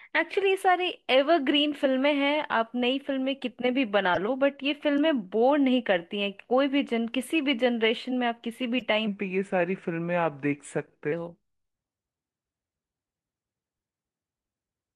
actually ये सारी evergreen फिल्में हैं आप नई फिल्में कितने भी बना लो बट ये फिल्में बोर नहीं करती हैं कोई भी जन किसी भी जनरेशन में आप किसी भी टाइम पे ये सारी फिल्में आप देख सकते हो